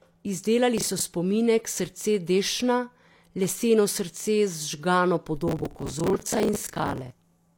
Izdelali so spominek Srce Dešna, leseno srce z žgano podobo kozolca in skale.